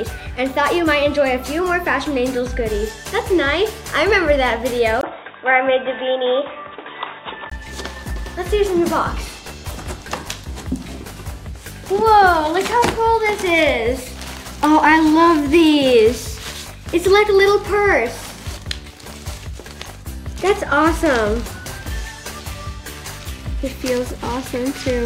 and thought you might enjoy a few more Fashion Angels goodies. That's nice. I remember that video where I made the beanie. Let's see what's in the box. Whoa, look how cool this is. Oh, I love these. It's like a little purse. That's awesome. It feels awesome too.